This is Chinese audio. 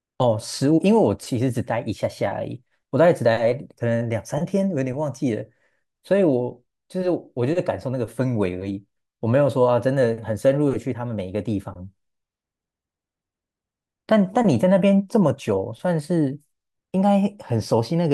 哦，食物，因为我其实只待一下下而已，我大概只待可能两三天，我有点忘记了，所以我就是我就是感受那个氛围而已，我没有说啊，真的很深入的去他们每一个地方。但但你在那边这么久，算是应该很熟悉那